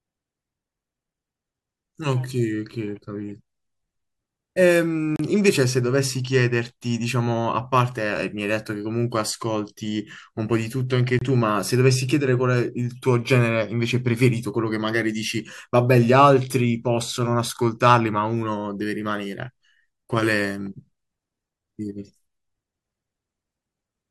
Ok, ok, ho capito. Ehm, invece, se dovessi chiederti, diciamo, a parte, eh, mi hai detto che comunque ascolti un po' di tutto anche tu, ma se dovessi chiedere qual è il tuo genere invece preferito, quello che magari dici, vabbè, gli altri possono non ascoltarli, ma uno deve rimanere. Qual è?